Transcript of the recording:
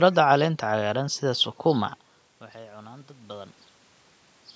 Khudradda caleenta cagaaran sida sukuma waxay cunaan dad badan.